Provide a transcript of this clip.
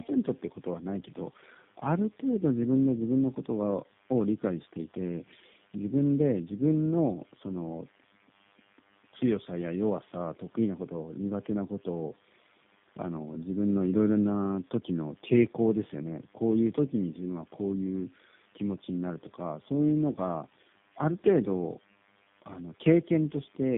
ってことはないけどある程度自分で自分のことがを理解していて自分で自分のその強さや弱さ得意なこと苦手なことをあの自分のいろいろな時の傾向ですよねこういう時に自分はこういう気持ちになるとかそういうのがある程度あの経験として